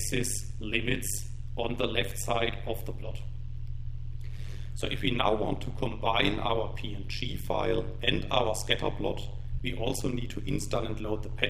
axis limits on the left side of the plot. So if we now want to combine our PNG file and our scatter plot, we also need to install and load the